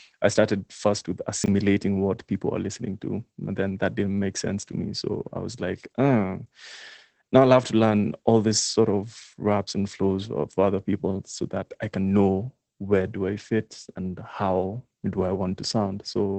I started first with assimilating what people are listening to. And then that didn't make sense to me. So I was like, oh. now I'll have to learn all this sort of raps and flows of other people so that I can know where do I fit and how do I want to sound. So